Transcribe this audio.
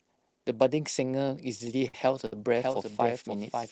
the budding singer easily held her breath for five minutes